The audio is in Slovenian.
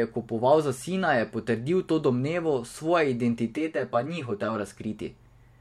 je kupoval za sina, je potrdil to domnevo, svoje identitete pa ni hotel razkriti.